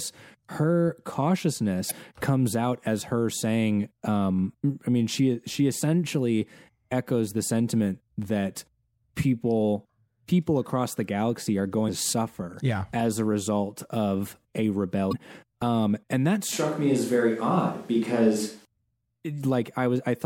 Her cautiousness comes out as her saying, um, I mean she she essentially echoes the sentiment that people people across the galaxy are going to suffer yeah. as a result of a rebellion um, and that struck me as very odd because it, like I was I thought